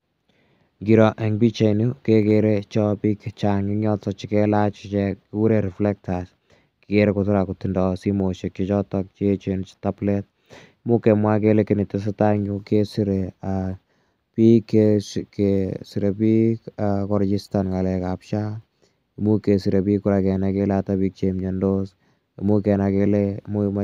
Ngiro eng' pichaini kekere chon piik che chang' chotok che kelach ichek, kikure reflectors. Kikere kora kotindai simoshek che chotok che echen che tablet. Imuch kemwa kele ki ne tese tai en yu kesire pik korejistan ng'alek ap SHA. Imuch kesire pik kora kenai kele ata che imiandos, imuch mache